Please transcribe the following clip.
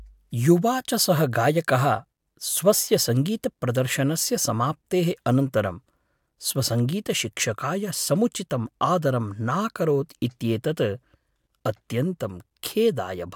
युवा च सः गायकः स्वस्य सङ्गीतप्रदर्शनस्य समाप्तेः अनन्तरं स्वसङ्गीतशिक्षकाय समुचितं आदरं नाकरोत् इत्येतत् अत्यन्तं खेदाय